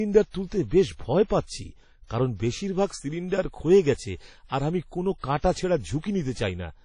Cylinder তুলতে বেশ ভয় পাচ্ছি কারণ বেশিরভাগ সিলিণ্ডার ক্ষয়ে গেছে আর আমি কোনো কাটাছেঁড়ার ঝুঁকি নিতে চাই না।